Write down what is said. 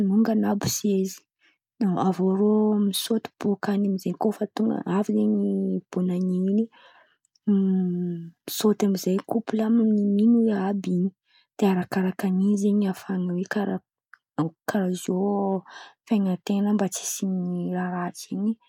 manonga an̈abo sezy, avô rô misôty bôka an̈y am-zay kopla amin'in̈y àby in̈y. De arakaraka in̈y zen̈y, ahafahan̈a hoe karàkaràha zao fiainan̈a ten̈a. Mba tsy isisiany raha ratsy